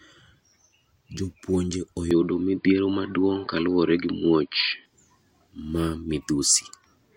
Jopuonje oyudo midhiero maduong kaluwore gi muoch ma midhusi.